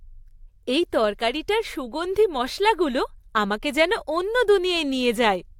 এই তরকারিটার সুগন্ধী মশলাগুলো আমাকে যেন অন্য দুনিয়ায় নিয়ে যায়।